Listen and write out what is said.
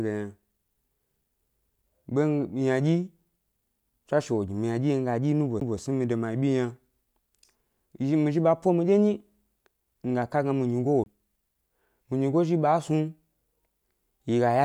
ge yan, ɓen ynaɗyi, tswashe wo gi mi ynaɗyi nɗye mi ga ɗyi nubo è sni mi de mi aɓyi yi yna, mi zhi mi mi zhi ɓa po miɗye yni, mi ga ka gna mi nyigo wo mi nyigo zhi ɓa snu yi ga